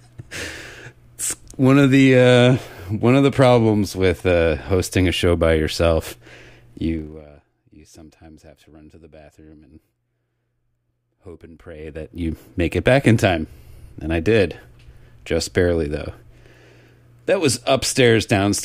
it's one of the uh, one of the problems with uh, hosting a show by yourself. You uh, you sometimes have to run to the bathroom and hope and pray that you make it back in time. And I did. Just barely though. That was upstairs